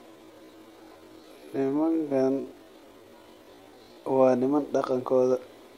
Nimankan wa niman daqankoda